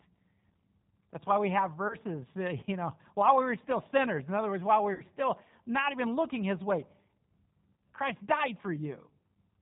That's why we have verses, uh, you know, while we were still sinners. In other words, while we still not even looking his way, Christ died for you.